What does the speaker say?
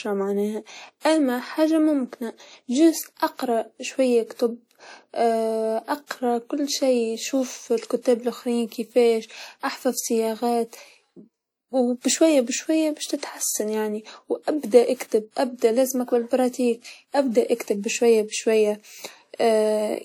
لكن أنه ما في